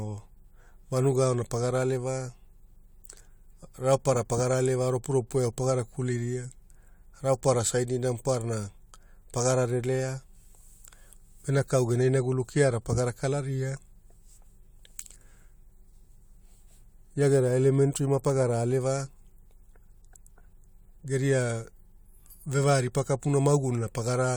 nanu aona pagara aleva, raopara pagara aleva, ropuropu pagara kuliria rao para saidina maparara pagara relea. Venekaau gena inagulu keara pagara kulugira. Ia gera Elementri mapagara aleva, geria vevaaripa kapuna maguguluna mapagara